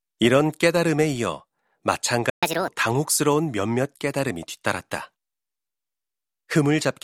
이런 깨달음에 이어 마찬가지로 당혹스러운 몇몇 깨달음이 뒤따랐다. 흠을